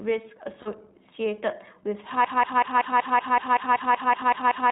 risks associated with high